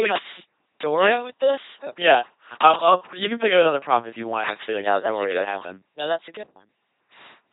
a story yeah. with this. Okay. Yeah, I'll, uh, I'll, uh, you can pick up another prompt if you want actually like no, a story that's a good to happen. One. No, that's a good one.